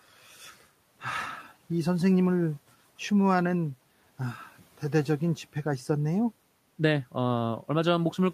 이 선생님을 추모하는 아, 대대적인 집회가 있었네요. 네, 어, 얼마 전 목숨을